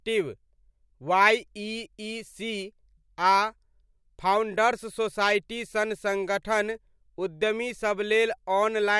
YEC आ founders society सन सङ्गठन उद्यमीसब लेल ऑनलाइन